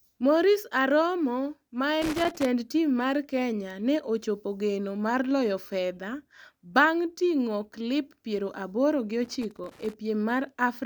Maurice Aromo maen jatend tim mar Kenya ne ochopo geno mar loyo fedha bang tingo kilp piero aboro gi ochiko e piem mar